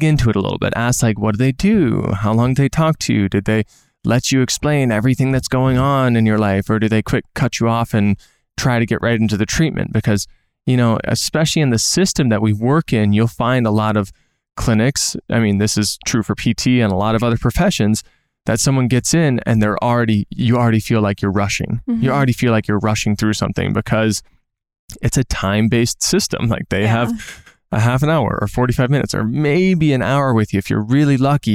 into it a little bit. Ask like, what do they do? How long did they talk to you? Did they let you explain everything that's going on in your life, or do they quick cut you off and try to get right into the treatment? Because you know, especially in the system that we work in, you'll find a lot of clinics. I mean, this is true for PT and a lot of other professions that someone gets in and they're already you already feel like you're rushing. Mm-hmm. You already feel like you're rushing through something because it's a time based system. Like they yeah. have a half an hour or 45 minutes or maybe an hour with you if you're really lucky